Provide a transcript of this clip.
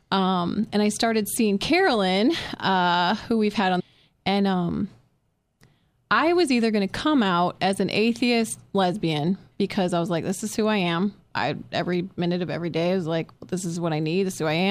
Um, and I started seeing Carolyn, uh, who we've had on And um, I was either going to come out as an atheist lesbian because I was like, this is who I am. I every minute of every day I was like, this is what I need. This is who I